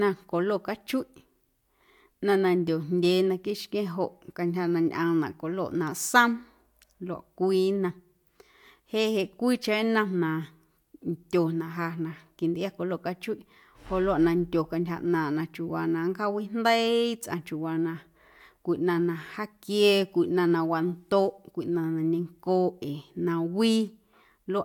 ꞌnaⁿ colo cachuiꞌ ꞌnaⁿ ndyojndyee naquiiꞌ xquia̱ⁿ joꞌ cantyja na ñꞌoomnaꞌ colo ꞌnaaⁿꞌ soom luaꞌ cwii nnom jeꞌ jeꞌ cwiicheⁿ nnom na ndyo na ja quintꞌia colo cachuiiꞌ joꞌ luaꞌ na ndyo cantyja ꞌnaaⁿꞌ na chiuuwaa na nncjaawijndeii tsꞌaⁿ, chiuuwaa na cwii ꞌnaⁿ na jaaquie, cwii ꞌnaⁿ na wandoꞌ, cwii ꞌnaⁿ na ñencooꞌ ee na wii luaꞌ